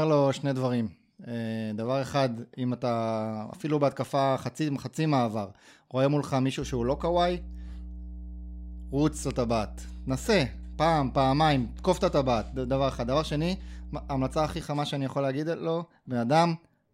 לו שני דברים. אה, דבר אחד, אם אתה אפילו בהתקפה חצי, חצי מעבר, רואה מולך מישהו שהוא לא קוואי, רוץ לטבעת. נסה, פעם, פעמיים, תקוף את הטבעת, דבר אחד. דבר שני, ההמלצה הכי חמה שאני יכול להגיד לו, בן אדם,